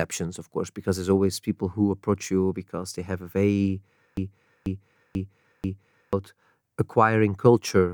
exceptions, of course, because there's always people who approach you because they have a very about acquiring culture.